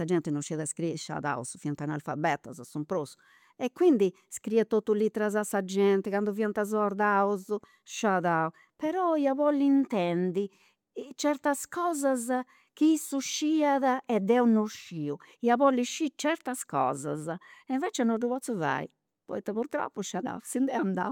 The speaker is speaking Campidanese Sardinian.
genti non scidiat scrii, sciadaus fiant analfabetus su prus e quindi scriiat totu literas a sa genti, candu fiant sordaus, sciadau, però ia bolli intendi certas cosa chi issu scidiat e deu non sciu, iat bolli scì certas cosas e invecias non ddu potzu fai, poita purtroppu, sciadau, si nd'est andau